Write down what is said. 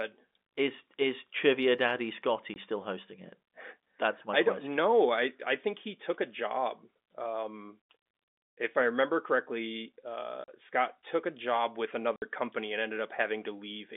ahead. Is is Trivia Daddy Scotty still hosting it? That's my. I question. don't know. I I think he took a job. Um, if I remember correctly, uh, Scott took a job with another company and ended up having to leave